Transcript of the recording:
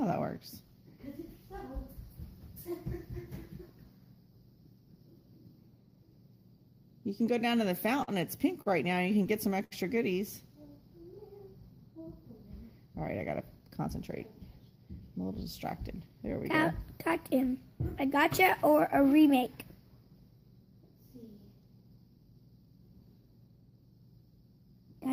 how that works. Because it's so. you can go down to the fountain. It's pink right now. You can get some extra goodies. All right, I gotta concentrate. I'm a little distracted. There we go. Got him. A gotcha or a remake.